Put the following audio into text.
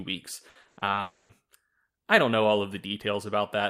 weeks. Um, I don't know all of the details about that,